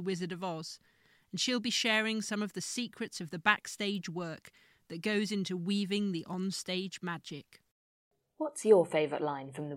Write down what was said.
Wizard of Oz, and she'll be sharing some of the secrets of the backstage work that goes into weaving the onstage magic. What's your favourite line from The